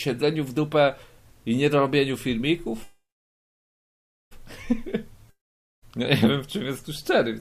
siedleniu w dupę i nierobieniu filmików? no nie wiem, w czym jest tu szczery. W